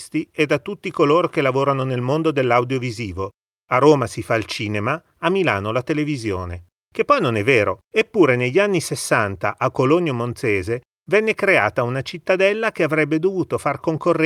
e da tutti coloro che lavorano nel mondo dell'audiovisivo. A Roma si fa il cinema, a Milano la televisione. Che poi non è vero, eppure negli anni 60 a Cologno Monzese venne creata una cittadella che avrebbe dovuto far concorrenza